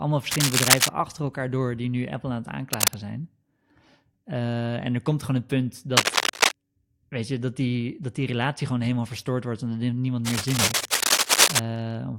allemaal verschillende bedrijven achter elkaar door die nu Apple aan het aanklagen zijn. Eh, en er komt gewoon een punt dat, weet je, dat die, dat die relatie gewoon helemaal verstoord wordt en dat niemand meer zin heeft. Eh, om